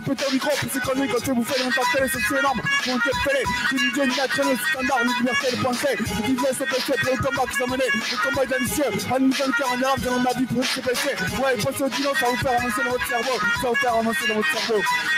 péter au micro puis c'est connu quand vous faites longtemps télé c'est énorme Pour une télé C'est une jeune qui a traîné le standard de liberté de de pensée Le divorce péché pour le combat qui ont mené Le combat est délicieux En nous donnant le cœur en arabe dans la vie pour le CPC Ouais pensez au dino ça vous faire avancer dans votre cerveau Ça vous fait avancer dans votre cerveau